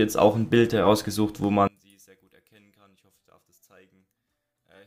jetzt auch ein Bild herausgesucht, wo man sie sehr gut erkennen kann. Ich hoffe, ich darf das zeigen. Äh,